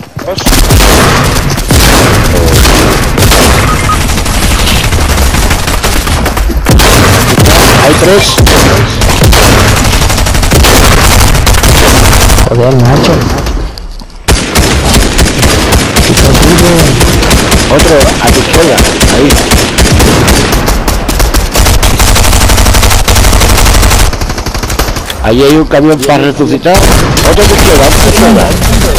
Hay tres. Joder, macho. Otro a tu izquierda, ahí. ahí hay un camión para resucitar. Otro a tu izquierda, a tu izquierda.